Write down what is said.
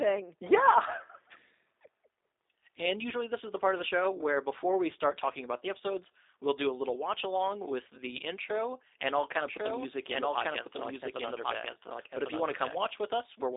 Yeah. and usually, this is the part of the show where before we start talking about the episodes, We'll do a little watch along with the intro, and I'll kind of put the music in the podcast like as an underbed. But if you want to come watch with us, we're